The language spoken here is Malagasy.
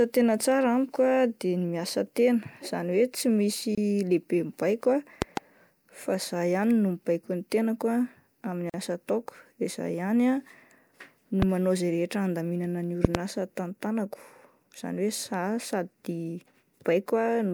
tena tsara amiko ah de ny miasa tena izany hoe tsy misy lehibe mibaiko ah fa izaho ihany no mibaiko ny tenako ah amin'ny asa ataoko de izaho ihany ah no manao izay andaminana ny orinasa tantanako izany hoe zah sady mibaiko no